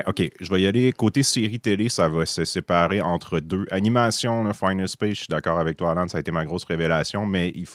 OK, je vais y aller. Côté série télé, ça va se séparer entre deux. Animation, Final Space, je suis d'accord avec toi, Alan, ça a été ma grosse révélation, mais il faut